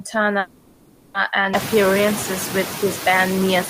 Santana and appearances with his band